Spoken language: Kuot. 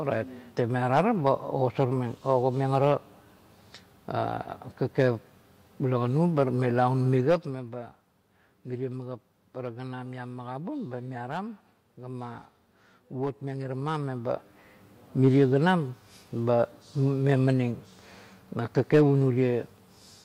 orait temiora eba ogosarmeng, ogomeng ara kakep ula kanu bar mela un migap meba, merie migap ara ganam iang magabun ba miaram ga ma wotmeng irama meba mirie ganam, eba memaning kakep un urie